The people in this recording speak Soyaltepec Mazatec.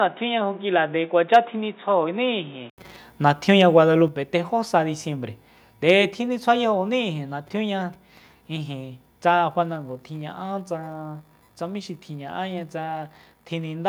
natjunia jukila nde kuacha tjinitsjuajoní ijin natjunia guadalupe tejó sa disiembre nde tjinitsjuayajoní natjunia ijin tsa fanango tjiña'á tsa mí xi tjiña'aña tsa tjininda